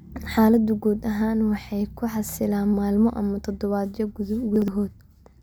Xaaladdu guud ahaan waxay ku xalisaa maalmo ama toddobaadyo gudahood;